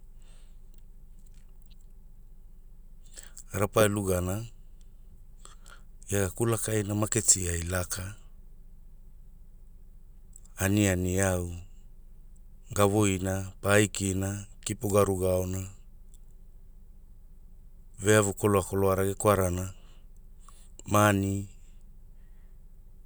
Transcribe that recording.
Rapa e lugana, ia ga kulakaina maketi ai laka, aniani au, ga woina pa aikina kipo ga ruga aona, ve avu koloa koloara ge kwarana, maani,